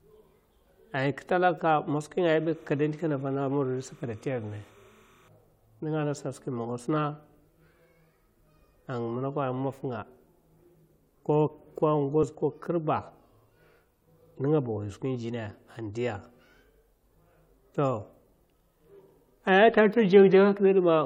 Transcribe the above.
azèay ko ngoz ko kir away skwi n'jina, man